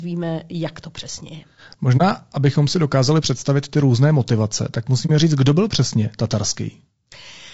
nedozvíme, jak to přesně je. Možná, abychom si dokázali představit ty různé motivace, tak musíme říct, kdo byl přesně tatarský.